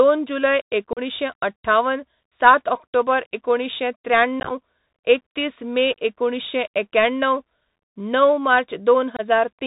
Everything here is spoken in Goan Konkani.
दोन जुलय एकुणिशें अठ्ठावन सात ऑक्टोबर एकुणिशें त्र्याण्णाव एकतीस मे एकुणिशें एक्याणव णव मार्च दोन हजार